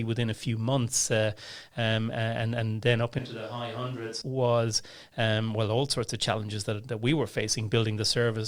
within a few months, uh, um, and, and then up into the high hundreds, was um, well, all sorts of challenges that, that we were facing building the service,